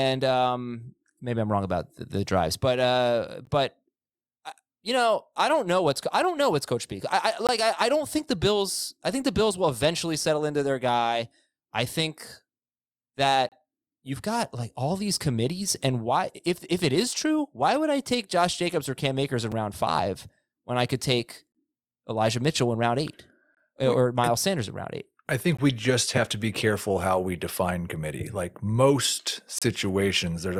um, maybe I'm wrong about the, the drives, but uh, but uh, you know, I don't know what's I don't know what's Coach Peak. I, I like I, I don't think the Bills. I think the Bills will eventually settle into their guy. I think that you've got like all these committees, and why if if it is true, why would I take Josh Jacobs or Cam Akers in round five when I could take Elijah Mitchell in round eight or Miles Sanders in round eight? I think we just have to be careful how we define committee. Like most situations, there's